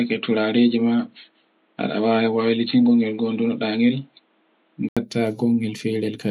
turareji ma, ngatta gongolr ferel